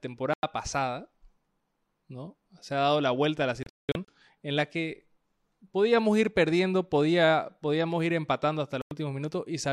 temporada pasada, ¿no? Se ha dado la vuelta a la situación en la que podíamos ir perdiendo, podía, podíamos ir empatando hasta los últimos minutos y